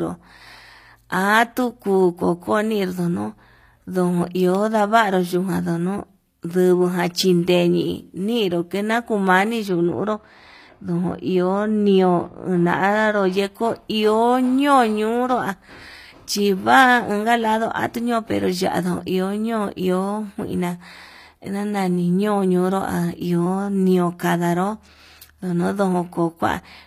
atuu koo nonitu kuu nduun iho ndavaru yuu ndandugujan chinden ñinro kenakumani yunuru, yu iho unadararo yukuu iho ñoñunrua chiva inka lado tuñoya ndo iho ñoo iho ina ñanani ño'o ionró, va iho ndokañaro ndojoko nonkua